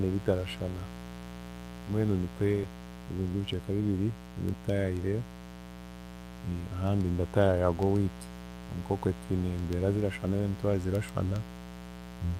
ebitarashwana mbwenu nikwe ebyo nibyo bicweka bibiri ebinaataayaire ahandi ndatayaayaga owiitu, konka okwe twine embeera zirashwana, n’emitwarize erashwana.